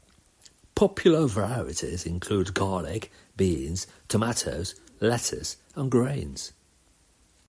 Popular varieties include garlic, beans, tomatoes, lettuce, and grains.